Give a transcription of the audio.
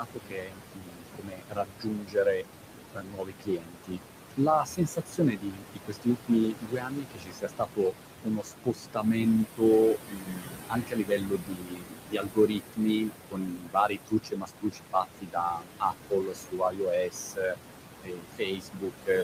che è mh, come raggiungere eh, nuovi clienti. La sensazione di, di, questi ultimi due anni è che ci sia stato uno spostamento mh, anche a livello di, di, algoritmi con i vari trucci e mastrucci fatti da Apple su iOS, eh, Facebook, la pubblicità